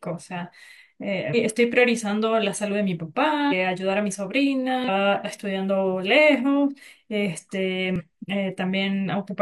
o sea, eh, estoy priorizando la salud de mi papá, ayudar a mi sobrina está estudiando lejos, este, eh, también ocuparme